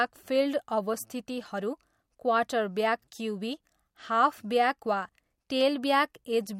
backfield अवस्थितिहरू quarterback QB, halfback वा tailback HB